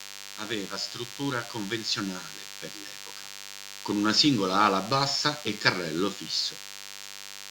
Aveva struttura convenzionale, per l'epoca, con una singola ala bassa e carrello fisso.